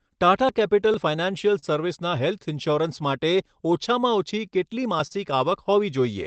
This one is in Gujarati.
ટાટા કૅપિટલ ફાઇનાન્શિયલ સર્વિસના હૅલ્થ ઇન્સ્યૉરન્સ માટે ઓછામાં ઓછી કેટલી માસિક આવક હોવી જોઈએ